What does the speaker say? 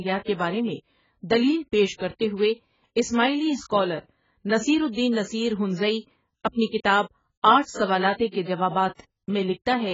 کے بارے میں دلیل پیش کرتے ہوۓ اسماعیلی سکالر نصیر الدین نصیر ہنزائی آپنی کتاب آٹھ سوالاتے کے جوابات، میں لکھتاہے